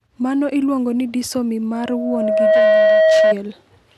Mano iluongo ni disomy mar wuon gi jonyuol achiel.